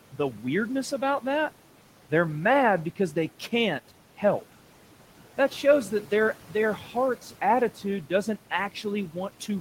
the weirdness about that? They're mad because they can't help. That shows that their, their heart's attitude doesn't actually want to